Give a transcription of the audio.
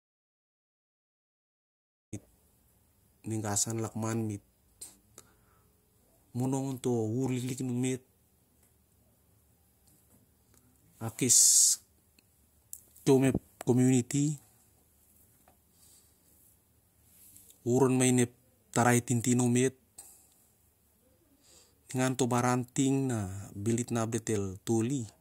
ninga san lakman mit monongon to uhr liklik numit a kes tong e kominiti ur main ep tarai tintin omet ningan to baren ting na bel dit nap ditel tol i